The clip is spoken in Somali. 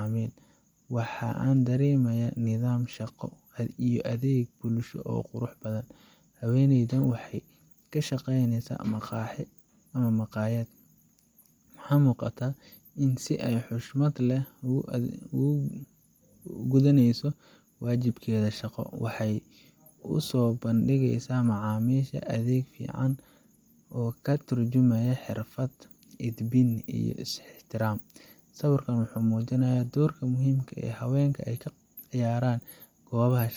macaamiil, waxa aan dareemayaa nidaam shaqo iyo adeeg bulsho oo qurux badan. Haweeneydan waxay ka shaqaynaysaa maqaaxi ama maqaayad, waxaana muuqata in ay si xushmad leh u gudaneyso waajibaadkeeda shaqo. Waxay u soo bandhigeysaa macaamiisha adeeg fiican oo ka tarjumaya xirfad, edbin, iyo is-ixtiraam. Sawirkan wuxuu muujinayaa doorka muhiimka ah ee haweenka ay ka ciyaarayaan goobaha